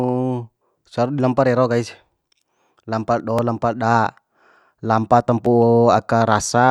cari di lampa rero kaisi lampal do lampal da lampa tampu'u aka rasa